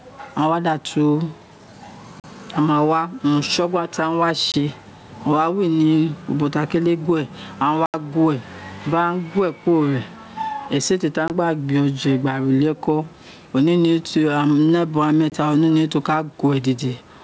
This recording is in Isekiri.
ewadatu aghan ma wa, urun ọsọgha ti aroa ṣē aghan wa wo mi ubo ti akele gue awague bi ghan gue kuro ghe ti ghan gba gbe oje gba re uli-eko, one oniye ti o ka gue ni ebie ghan meeta dede